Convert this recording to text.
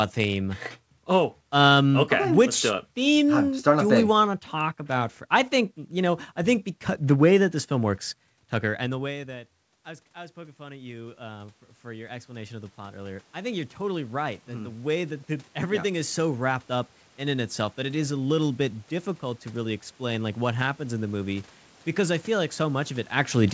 about theme. Oh, um, okay. Which theme do we want to talk about? For I think you know. I think because the way that this film works Tucker, and the way that I was I was poking fun at you uh, for, for, your explanation of the plot earlier. I think you're totally right that mm. the hmm. way that, everything yeah. is so wrapped up in in itself that it is a little bit difficult to really explain like what happens in the movie because I feel like so much of it actually